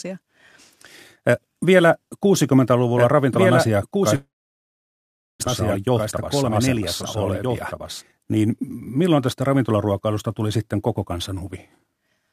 asia. Vielä 60-luvulla ravintolan asiakkaista neljäsosa oli johtavassa asemassa olevia. Niin milloin tästä ravintolaruokailusta tuli sitten koko kansan huvi?